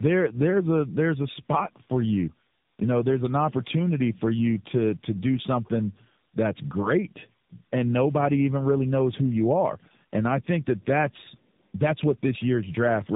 There, there's a there's a spot for you you know, there's an opportunity for you to to do something that's great and nobody even really knows who you are. And I think that that's that's what this year's draft